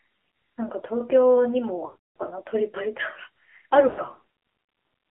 なんか東京にもかな鳥パイタン。あるか。